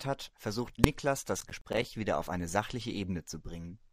hat, versucht Niklas das Gespräch wieder auf eine sachliche Ebene zu bringen.